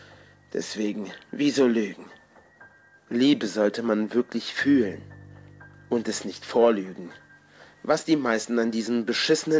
Deswegen, wieso lügen? Liebe sollte man wirklich fühlen und es nicht vorlügen was die meisten an diesem beschissenen